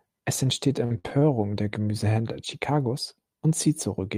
Es entsteht Empörung der Gemüsehändler Chicagos und Ciceros